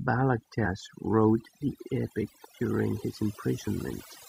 Balagtas wrote the epic during his imprisonment.